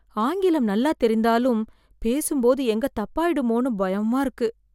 ஆங்கிலம் நல்லா தெரிந்தாலும் பேசும்போது எங்க தப்பாயிடுமோன்னு பயமா இருக்கு